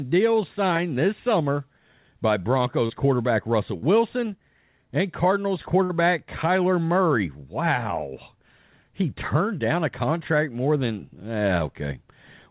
deals signed this summer by Broncos quarterback Russell Wilson and Cardinals quarterback Kyler Murray. Wow. He turned down a contract more than. Eh, okay.